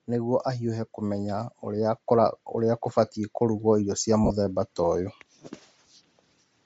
nĩguo ahiũhe kũmenya ũrĩa kũra ũrĩa kũbatiĩ kũrugwo irio cia mũthemba ta ũyũ.